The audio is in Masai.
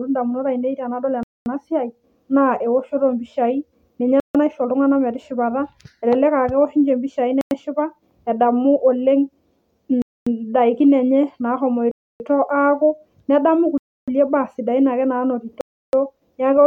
ndamunot aienei tenadol ena siai naa eoshoto ompisai ninye naisho iltunganak metishipata. Elelek aa keisho ninche mpishai neshipa oleng edamu ndaikin nashomoto aaku nedamu kulie baa sidain ake naanoto, neeku